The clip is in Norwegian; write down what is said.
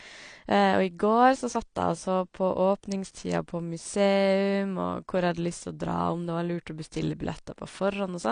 Og i går så satt jeg og så på åpningstider på museum, og hvor jeg hadde lyst å dra, og om det var lurt å bestille billetter på forhånd og